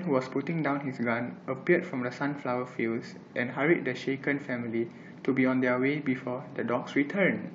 who was putting down his gun appeared from the sunflower fields and hurried the shaken family to be on their way before the dogs return